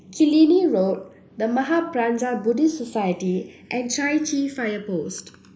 Killiney Road The Mahaprajna Buddhist Society and Chai Chee Fire Post